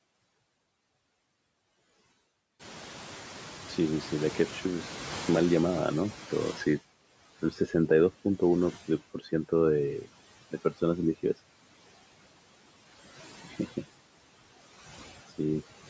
sí, sí, sí, la ketchup es mal llamada, ¿no? Pero sí, el 62.1% de, por ciento de de personas religiosas Sí,